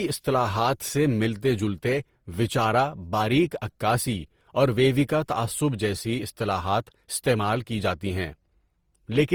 اصطلاحات سے ملتے جلتے وچارا باریک عکاسی اور ویویکا تعصب جیسی اصطلاحات استعمال کی جاتی ہیں، لیکن